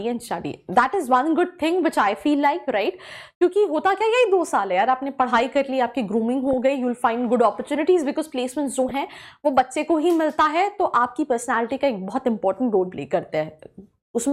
and study that is one good thing which i feel like right kyunki hota kya yahi 2 saal hai yaar aapne padhai kar li aapki grooming ho gayi you'll find good opportunities because placements jo hain wo bacche ko hi milta hai to aapki personality ka ek bahut important role play karte hai usme